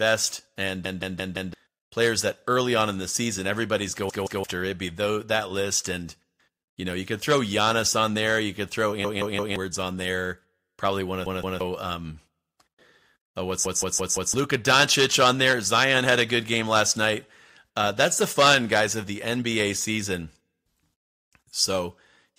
invest and uh, players that early on in the season everybody's going after. It'd be th- that list. And, you know, you could throw Giannis on there. You could throw Anthony Edwards on there. Probably want to throw, um, oh, what's that guy's name? Luka Doncic on there. Zion had a good game last night. Uh, that's the fun, guys, of the NBA season. So,